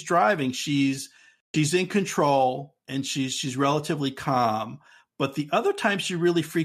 driving she's she's in control and she's she's relatively calm but the other time she really freaks